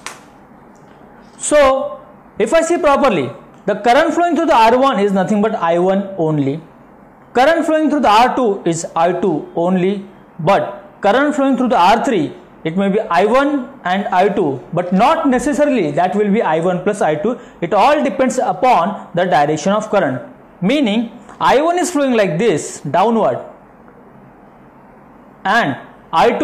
So, if I see properly, the current flowing through the R1 is nothing but I1 only. Current flowing through the R2 is I2 only, but current flowing through the R3 it may be I1 and I2 but not necessarily that will be I1 plus I2 it all depends upon the direction of current meaning I1 is flowing like this downward and I2